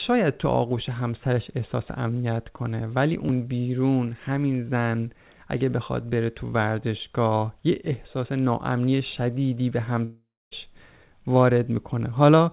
شاید تو آغوش همسرش احساس امنیت کنه ولی اون بیرون همین زن اگه بخواد بره تو ورزشگاه یه احساس ناامنی شدیدی به همسرش وارد میکنه حالا